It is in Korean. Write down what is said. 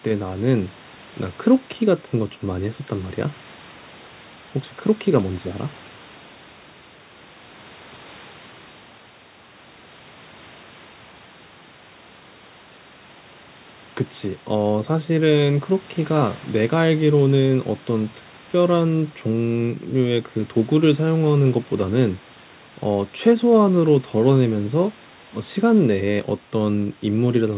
나는 난 크로키 같은 거 좀 많이 했었단 말이야. 혹시 크로키가 뭔지 알아? 그치. 어, 사실은 크로키가 내가 알기로는 어떤 특별한 종류의 그 도구를 사용하는 것보다는 어, 최소한으로 덜어내면서 어, 시간 내에 어떤 인물이라든지